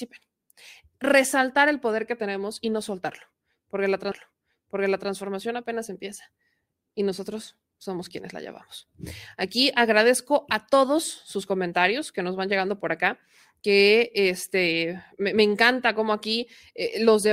Resaltar el poder que tenemos y no soltarlo, porque la transformación apenas empieza y nosotros somos quienes la llevamos. Aquí agradezco a todos sus comentarios que nos van llegando por acá, que este, me, encanta como aquí eh, los